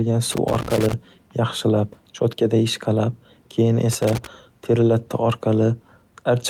suv orqali yaxshilab, shotkada ishqalab, keyin esa teri latta orqali archib